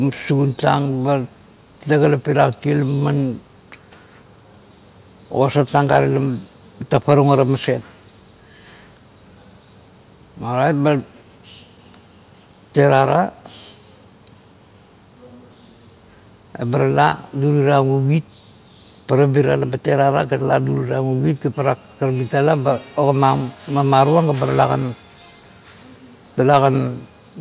susungun tang bar tegalpirang tie la man okasar tang gare la tafarung ara maset urait bar terara ga barala durirang ukit parabira ba terara ba tala durirang ukit bar akarbit tala ba ogimang mamarung ga ba ogima ang mamarung tala kan kala kan